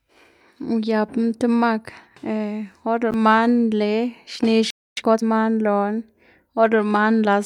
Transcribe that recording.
uyapná ti mak or lëꞌ man nle xni xkodz man loná, or lëꞌ man nlas